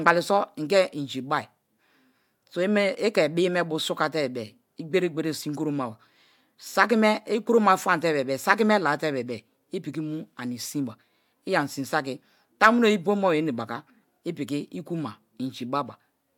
so̱ inke inji bai. So ike bii me bio sukate-e igbere-gbere si̱n koromaba. Sakime ikoroma famate-e sakime la-ate̱ bebe-e i̱ piki mu̱ ani sinba. I ani sin saki tamu̱nobe i̱bomaba enebaka i̱ pi̱ki̱ i̱ku̱ma i̱nji̱ baba